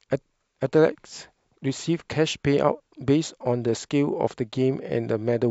receive cash payouts based on the scale of the game and medal